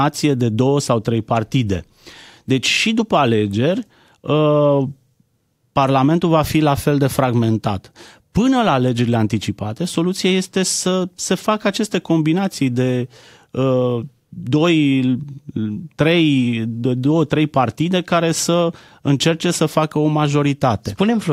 de două sau trei partide. Deci și după alegeri, ă, Parlamentul va fi la fel de fragmentat. Până la alegerile anticipate, soluția este să se facă aceste combinații de ă, doi, trei, două, trei partide care să încerce să facă o majoritate. Spunem